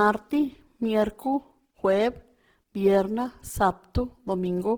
marti miercu juev viernə sabdtu domingu